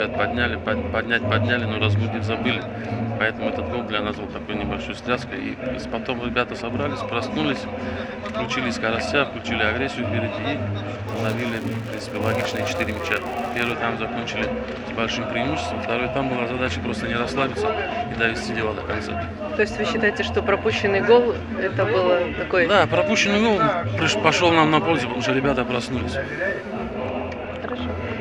подняли, поднять подняли, но разбудить забыли. Поэтому этот гол для нас был такой небольшой стряской. И потом ребята собрались, проснулись, включили скоростя, включили агрессию впереди и ловили принципе, логичные 4 мяча. Первый там закончили с большим преимуществом, второй там была задача просто не расслабиться и довести дела до конца. То есть вы считаете, что пропущенный гол это было такой? Да, пропущенный гол пошел нам на пользу, потому что ребята проснулись. Хорошо.